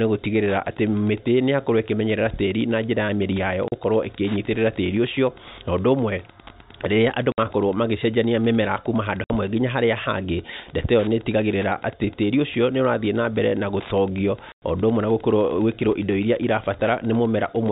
nĩ gũtigĩrĩra atĩ mĩtĩ nĩ yakorwo ĩkĩmenyerera tĩĩri, na njĩra ya mĩri yayo gũkorwo ikĩĩnyitĩrĩra tĩĩri ũcio. O ũndũ ũmwe rĩrĩa andũ makorwo magĩcenjania mĩmera kuuma handũ hamwe nginya harĩa hangĩ, ndeto ĩyo nĩ ĩtigagĩrĩra atĩ tĩĩri ũcio nĩ ũrathiĩ na mbere na gũtongio. O ũndũ ũmwe na gwĩkĩrwo indo irĩa irabatara nĩ mũmera ũmwe